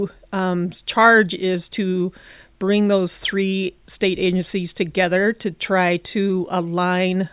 um, charge is to bring those three state agencies together to try to align